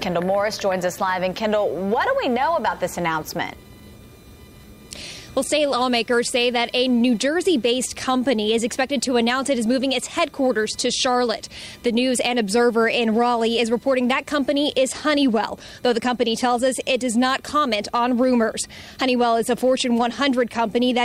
Kendall Morris joins us live. And Kendall, what do we know about this announcement? Well, state lawmakers say that a New Jersey based company is expected to announce it is moving its headquarters to Charlotte. The News and Observer in Raleigh is reporting that company is Honeywell, though the company tells us it does not comment on rumors. Honeywell is a Fortune 100 company that